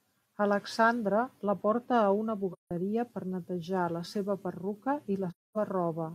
Alexandra la porta a una bugaderia per netejar la seva perruca i la seva roba.